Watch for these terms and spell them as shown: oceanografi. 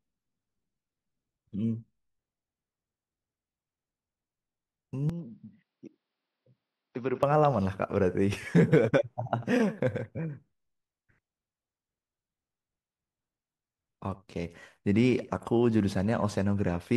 Hmm, berpengalaman lah Kak berarti. Oke, jadi aku jurusannya oceanografi